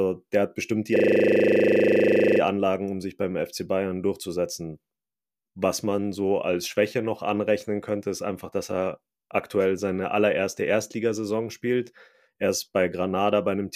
Also der hat bestimmt die Anlagen, um sich beim FC Bayern durchzusetzen. Was man so als Schwäche noch anrechnen könnte, ist einfach, dass er aktuell seine allererste Erstligasaison spielt. Er ist bei Granada bei einem